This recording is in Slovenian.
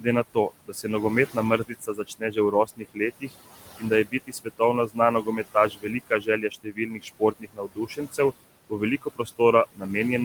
na to, da se nogometna mrzlica začne že v rosnih letih in da je biti svetovno znan nogometaš velika želja številnih športnih navdušencev, bo veliko prostora namenjenega